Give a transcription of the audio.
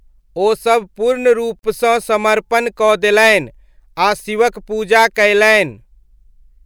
ओसब पूर्ण रूपसँ समर्पण कऽ देलनि आ शिवक पूजा कयलनि।